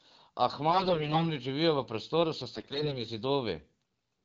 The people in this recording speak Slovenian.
Ahmadovi namreč živijo v prostoru s steklenimi zidovi.